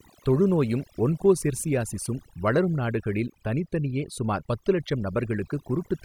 தொழுநோயும் ஒன்கோசெர்சியாசிஸும் வளரும் நாடுகளில் தனித்தனியே சுமார் பத்து லட்சம் நபர்களுக்குக் குருட்டுத்தன்மையை